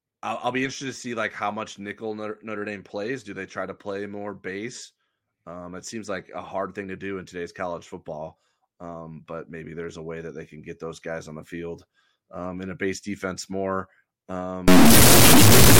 I'll, I'll, be interested to see like how much nickel Notre, Dame plays. Do they try to play more base? Um, it seems like a hard thing to do in today's college football, um, but maybe there's a way that they can get those guys on the field um, in a base defense more. Um,